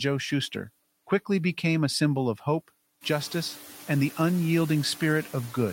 Joe Shuster, quickly became a symbol of hope, justice, and the unyielding spirit of good.